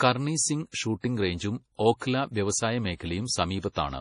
Karni Singh shooting റേഞ്ചും ഓഖ്ല വ്യവസായ മേഖലയും സമീപത്താണ്.